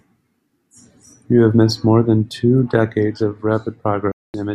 You have missed more than two decades of rapid progress image